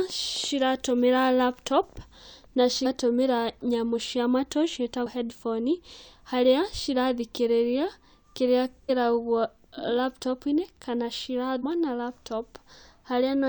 ciratũmĩra laptop na cigatũmĩra nyamũ cia matũ ciĩtagwo hendiboni harĩa cirathikĩrĩria kĩrĩa kĩraugwo laptop -inĩ kana cirathoma na laptop harĩa no